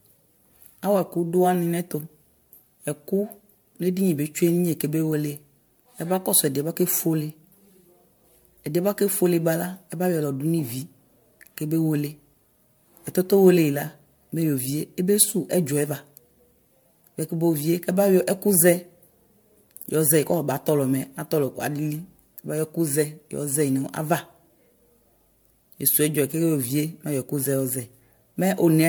Awʋ ɛkʋdʋ wani nɛtʋ ɛkʋ nedini betsʋe ninye kebewele ɛbakɔsu ɛdiɛ bʋakʋ efuele ɛdiɛ bʋakʋ efuele bala ɛbayɔla yɔdʋ nivi kebewele ɛtɔtɔ welela mɛyovie ebesʋ ɛdzɛva bɛ kɛbʋvie ɛbayɔ ɛkuzɛ yɔzɛ kɔbatɔlɔmɛ. Atɔlɔ ko alili mɛ ayɔ ɛkuzɛyi nʋ ava esuwʋ ɛdzɔɛ ɛdzɔɛ mɛ ene